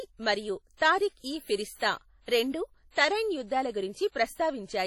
మరియు తారిఖ్ ఇ ఫిరిష్తా, రెండు తరైన్ యుద్ధాల గురించి ప్రస్తావించాయి.